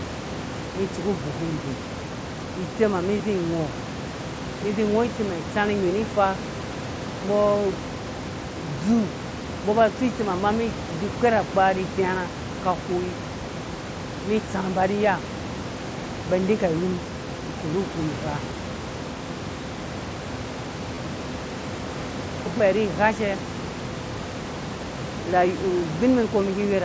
Mɛn tsu ku ubahu iden itsemha mɛn zĩ ngɔ mɛn zĩ ngɔ itsem sttsãrhi nwhɛ ni ifa mbɔ dzu mbɔ ba dzu itsemha maa mɛn bvui kwer akpa rri terhã ka koi mɛn tsa ba rhi iya ba dinka rhan ikorhu boi gha bho rhi gha cɛ rhai ubin mɛn nu kpɔ mɛn ki werha